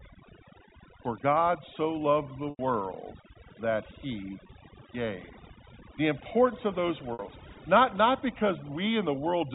For God so loved the world that he gave the importance of those worlds. Not, not because we in the world